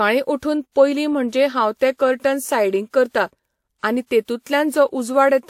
उठून पयली म्हणजे हांव ते कटर्न्स सायडीक करतां आनी तेतुतल्यान जो उजवाड येता,